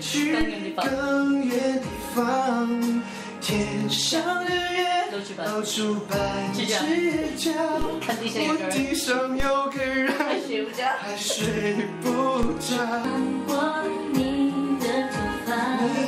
去更远地方。天上的月露出半只角，我地上有个人还睡不着。吹长过你的